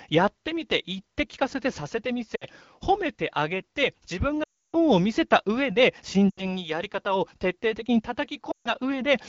やってみて言って聞かせてさせてみせ褒めてあげて自分が本を見せた上で新にやり方を徹底的に叩き込だ上で